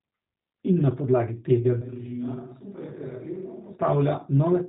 In na podlagi tega družina skupaj s terapevtom postavlja nove